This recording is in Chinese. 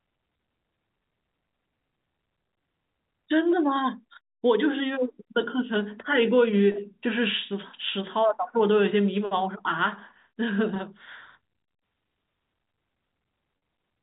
真的吗？我就是因为我们的课程太过于就是实实操了，导致我都有一些迷茫。我说啊，